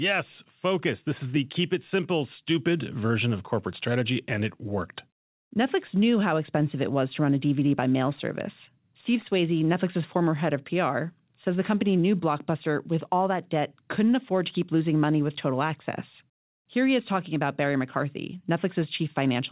Yes, focus. This is the keep it simple, stupid version of corporate strategy, and it worked. Netflix knew how expensive it was to run a DVD by mail service. Steve Swasey, Netflix's former head of PR, says the company knew Blockbuster, with all that debt, couldn't afford to keep losing money with total access. Here he is talking about Barry McCarthy, Netflix's chief financial